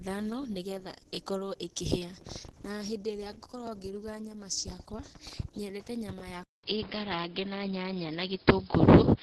ithano nĩgetha ĩkorwo ĩkĩhĩa. Na hĩndĩ ĩrĩa ngũkorwo ngĩruga nyama ciakwa, nyendete nyama yakwa ĩ ngarange na nyanya na gĩtũngũrũ,